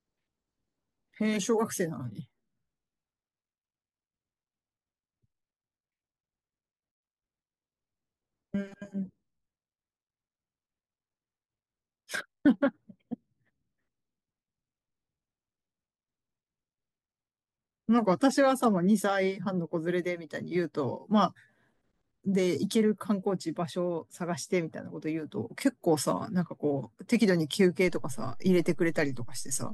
へえ、小学生なのに。なんか私はさ、もう2歳半の子連れでみたいに言うと、まあ、で、行ける観光地、場所を探してみたいなこと言うと、結構さ、なんかこう、適度に休憩とかさ、入れてくれたりとかしてさ、